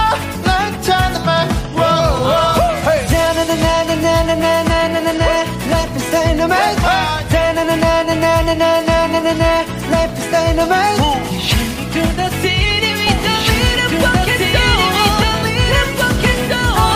dynamite. Na na na na na na na na na na na. Life is dynamite. shining Into the city with a little pocket soul. Light it up